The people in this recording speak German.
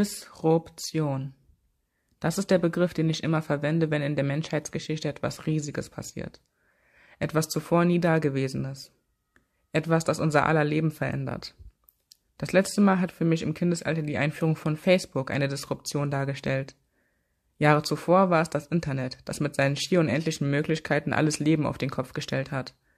Disruption. Das ist der Begriff, den ich immer verwende, wenn in der Menschheitsgeschichte etwas Riesiges passiert. Etwas zuvor nie Dagewesenes. Etwas, das unser aller Leben verändert. Das letzte Mal hat für mich im Kindesalter die Einführung von Facebook eine Disruption dargestellt. Jahre zuvor war es das Internet, das mit seinen schier unendlichen Möglichkeiten alles Leben auf den Kopf gestellt hat.